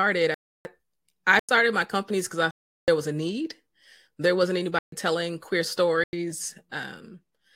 started. I I started my companies because I there was a need. There wasn't anybody telling queer stories um,